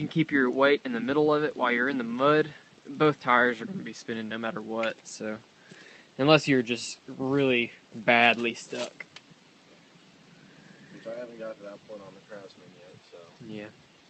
can keep your weight in the middle of it while you're in the mud, both tires are going to be spinning no matter what, so... Unless you're just really badly stuck. Which I haven't got to that point on the Craftsman yet, so... Yeah.